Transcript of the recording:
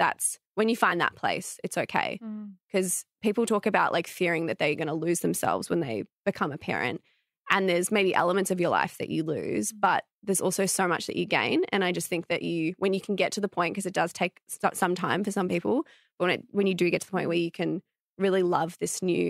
that's when you find that place, it's okay. Because mm. people talk about like fearing that they're going to lose themselves when they become a parent. And there's maybe elements of your life that you lose, mm. but there's also so much that you gain. And I just think that you, when you can get to the point, because it does take some time for some people, but when, it, when you do get to the point where you can really love this new